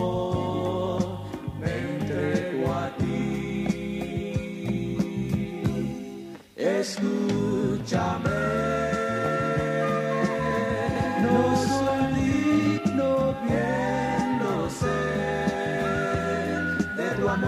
me entrego a ti. Escúchame, no soy digno, bien no sé, de tu amor